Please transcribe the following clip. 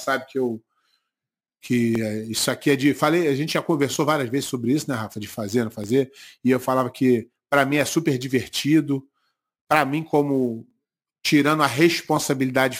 sabe que eu. Que é, isso aqui é de. Falei, a gente já conversou várias vezes sobre isso, né, Rafa? De fazer, não fazer. E eu falava que, para mim, é super divertido para mim, como tirando a responsabilidade de